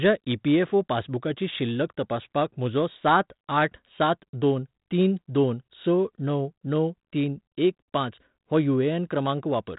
म्हज्या ई.पी.एफ.ओ. पासबुकाची शिल्लक तपासपाक म्हजो सात आठ सात दोन तीन दोन स णव णव तीन एक पांच हो यू.ए.एन. क्रमांक वापर.